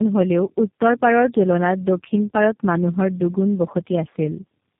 হলেও উত্তৰপাৰৰ তুলনাত দক্ষিণপাৰত মানুহৰ দুগুণ বসতি আছিল